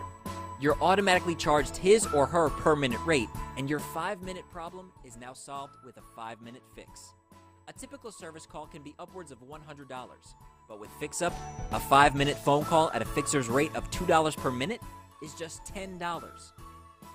you're automatically charged his or her per minute rate, and your 5 minute problem is now solved with a 5 minute fix. A typical service call can be upwards of $100, but with FixUp, a 5 minute phone call at a fixer's rate of $2 per minute is just $10.